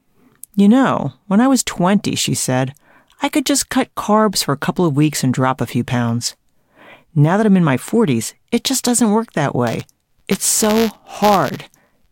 You know, when I was 20, she said, I could just cut carbs for a couple of weeks and drop a few pounds. Now that I'm in my 40s, it just doesn't work that way. It's so hard.